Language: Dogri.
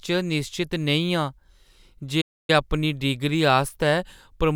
च निश्चत नेईं आं जे अपनी डिग्री आस्तै मैं